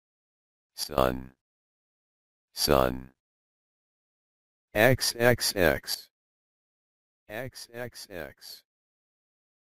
Sun. Sun. XXX. XXX.